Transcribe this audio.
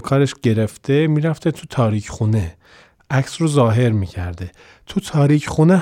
خودکارش گرفته میرفته تو تاریک خونه عکس رو ظاهر میکرده تو تاریک خونه